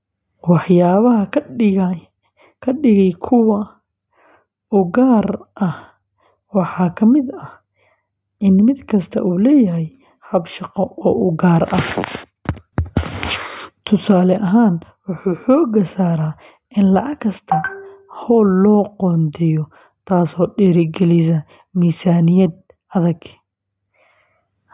Waxyaabaha ka dhigaya kuwo u gaar ah waxaa kamid ah in mid kasta uu leeyahay hab shaqo oo gaar ah, tusaale ahaan, wuxuu xoogga saaraa in lacag kasta hawl loo qoondeeyo, taasoo dhiirrigelisa miisaaniyad adag,